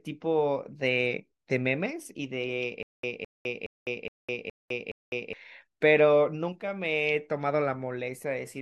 tipo de, de memes y de pero nunca me he tomado la molestia de decir,